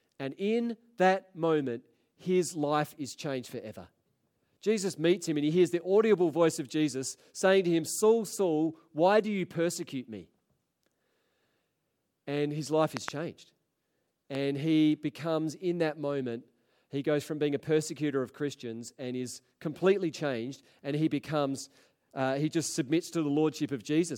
And in that moment, his life is changed forever. Jesus meets him and he hears the audible voice of Jesus saying to him, Saul, Saul, why do you persecute me? And his life is changed. And he becomes, in that moment, he goes from being a persecutor of Christians and is completely changed. And he becomes, uh, he just submits to the lordship of Jesus.